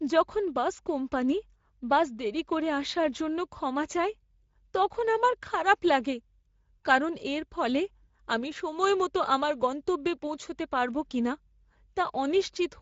যখন bus company bus দেরি করে আসার জন্য ক্ষমা চায় তখন আমার খারাপ লাগে, কারণ এর ফলে আমি সময় মতো আমার গন্তব্যে পৌঁছতে পারব কিনা তা অনিশ্চিত